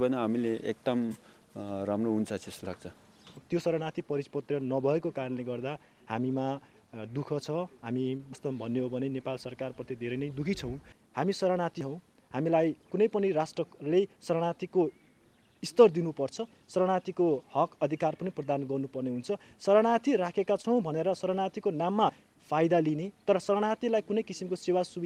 भने हामीले एकदम राम्रो हुन्छ जस्तो लाग्छ त्यो शरणार्थी परिचपत्र नभएको कारणले गर्दा हामीमा दुःख छ हामी जस्तो भन्ने हो भने नेपाल सरकारप्रति धेरै नै दुःखी छौँ हामी शरणार्थी हौँ हामीलाई कुनै पनि राष्ट्रले शरणार्थीको स्तर दिनुपर्छ शरणार्थीको हक अधिकार पनि प्रदान गर्नुपर्ने हुन्छ शरणार्थी राखेका छौँ भनेर शरणार्थीको नाममा फाइदा लिने तर शरणार्थीलाई कुनै किसिमको सेवा